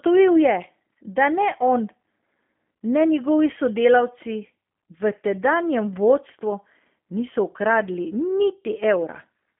Zagotovil je, da ne on ne njegovi sodelavci v tedanjem vodstvu niso ukradli niti evra.